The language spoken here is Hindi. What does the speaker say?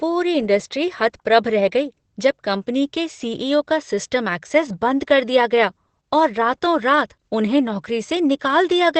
पूरी इंडस्ट्री हतप्रभ रह गई जब कंपनी के सी ई ओ का सिस्टम ऐक्सेस बंद कर दिया गया और रातों रात उन्हें नौकरी से निकाल दिया